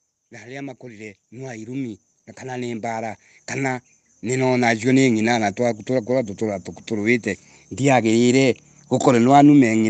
wana riria makurire nwa irumi kana ni mabara, kana ninona ucio ni ngina anakorwa tuturaga turuite ndigirire nwa